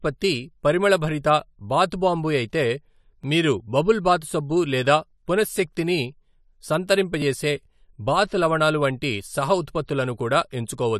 ఉత్పత్తి పరిమళభరిత bath bomb అయితే, మీరు బబుల్ బాత్ సబ్బు లేదా పునశ్శక్తిని సంతరింపజేసే బాత్ లవణాలు వంటి సహ ఉత్పత్తులను కూడా ఎంచుకోవచ్చు.